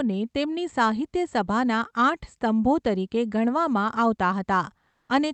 તેમની સાહિત્યસભાના આઠ સ્તંભો તરીકે ગણવામાં આવતા હતા અને